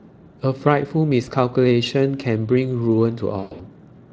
a frightful miscalculation can bring ruin to all